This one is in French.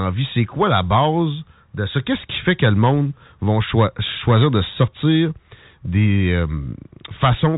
la vie? C'est quoi la base de ça? Qu'est-ce qui fait que le monde va choisir de sortir des euh, façons